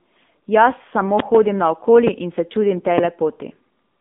Jaz samo hodim naokoli in se čudim tej lepoti!